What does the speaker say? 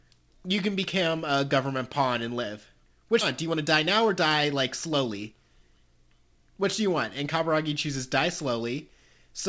you can become a government pawn and live. Which want? Do you want to die now or die like slowly? Which do you want? And Kaburagi chooses die slowly.